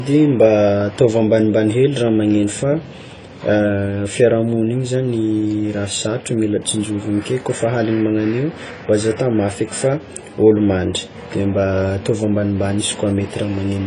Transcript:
edy mba ataovy ambanimbany hely raha magneno fa fiarahamoniny igny zany raha sarotry mila tsinjoviky ke kôfa aligny magnan'io fa olo mandry, de mba ataovy ambanimbany izy koa mety raha